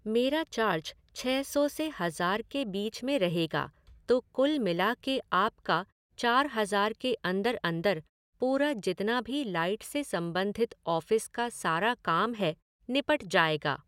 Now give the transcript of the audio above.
मेरा चार्ज छ सौ से हज़ार के बीच में रहेगा तो कुल मिला के आपका चार हज़ार के अंदर अंदर पूरा जितना भी लाइट से सम्बंधित ऑफ़िस का सारा काम है, निपट जाएगा।